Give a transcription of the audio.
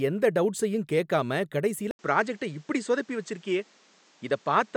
எந்த டவுட்ஸயும் கேக்காம கடைசியில ப்ராஜெக்ட்ட இப்படி சொதப்பி வச்சிருக்கியே! இத பார்த்தாலே